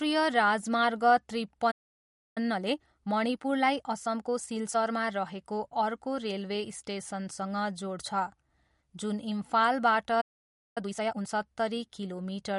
राजमार्ग त्रिपन्नले मणिपुरलाई असमको सिलचरमा रहेको अर्को रेलवे स्टेसनसँग जोड्छ, जुन इम्फालबाट दुई सय उन्सत्तरी किलोमिटर